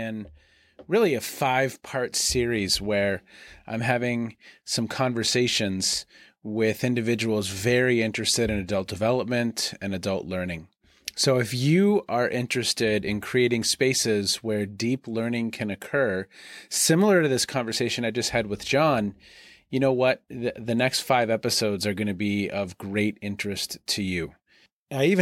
in really a five part series where I'm having some conversations with individuals very interested in adult development and adult learning. So, if you are interested in creating spaces where deep learning can occur, similar to this conversation I just had with John, you know what? The, the next five episodes are going to be of great interest to you. I even